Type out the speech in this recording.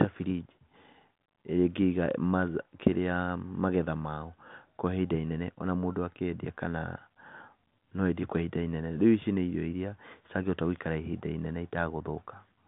ta firinji ĩrĩa ĩngĩiga kĩrĩa magetha mao kwa ihinda inene na mũndũ akendia kana no endie kwa ihinda inene. Rĩu ici nĩ irio iria citangĩhota gũikara ihinda inene itagũthũka.